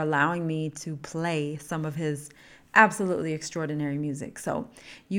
allowing me to play some of his absolutely extraordinary music. So you